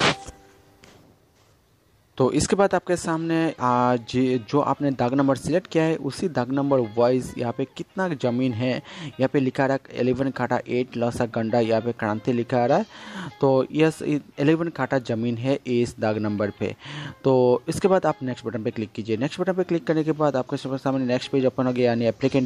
तो इसके बाद आपके सामने आज जो आपने दाग नंबर सिलेक्ट किया है उसी दाग नंबर वाइज यहाँ पे कितना ज़मीन है यहाँ पे लिखा रहा है एलेवन काटा एट लसा गंडा यहाँ पे क्रांति लिखा रहा है तो यस एलेवन काटा ज़मीन है इस दाग नंबर पे तो इसके बाद आप नेक्स्ट बटन पे क्लिक कीजिए नेक्स्ट बटन पे क्लिक करने के बाद आपके सामने नेक्स्ट पेज ओपन हो गया यानी एप्लीकेंट